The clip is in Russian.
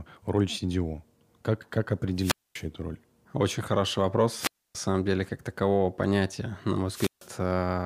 роль CDO? Как, как определить эту роль? Очень хороший вопрос. самом деле, как такового понятия, на мой э,